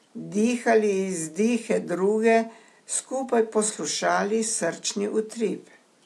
dihali izdihe druge, skupaj poslušali srčni utrip.